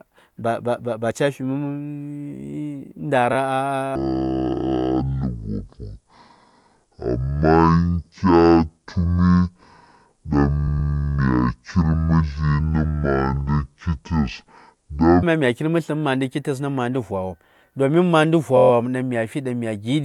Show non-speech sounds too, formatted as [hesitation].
ba-ba-ba-ba ca [hesitation] fi ndara: a [hesitation] ləb wopəŋ. Amma in kya tu mi ɗaŋ mya ki:r mə sli nə ma:nɗə, ya:n ma kir mə sli nə ma:nɗə nə ma:nɗə vwa wopm. Domin ma:ɗə vwawopm ɗaŋ mya fi ɗi